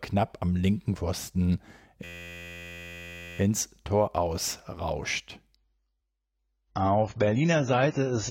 knapp am linken Pfosten ins Tor ausrauscht. Auf Berliner Seite ist Marvin Plattenhardt